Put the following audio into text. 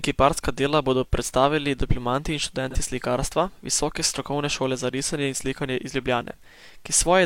kiparska dela bodo predstavili diplomanti in študenti slikarstva Visoke strokovne šole za risanje in slikanje iz Ljubljane, ki svoje